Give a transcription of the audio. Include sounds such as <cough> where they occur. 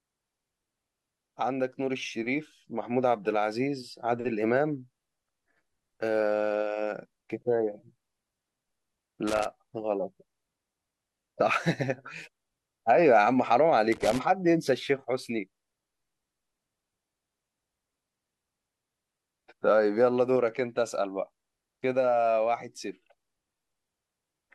عندك نور الشريف محمود عبد العزيز عادل إمام آه كفاية لا غلط <laughs> أيوة يا عم حرام عليك يا عم حد ينسى الشيخ حسني طيب يلا دورك أنت أسأل بقى كده واحد صفر